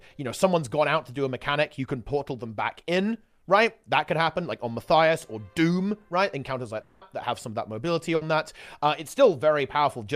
you know, someone's gone out to do a mechanic, you can portal them back in, right? That could happen, like on Matthias or Dhuum, right? Encounters like that have some of that mobility on that. Uh, it's still very powerful just